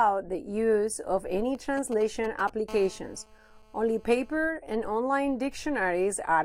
the use of any translation applications. Only paper and online dictionaries are